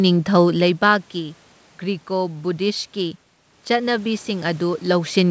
ꯅꯤꯡꯊꯧ ꯂꯩꯕꯥꯛꯀꯤ ꯒ꯭ꯔꯤꯀꯣ ꯕꯨꯙꯤꯁꯠꯀꯤ ꯆꯠꯅꯕꯤꯁꯤꯡ ꯑꯗꯨ ꯂꯧꯁꯤꯟꯈꯤ,